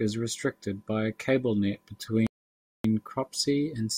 is restricted by a cable net between Cropsey and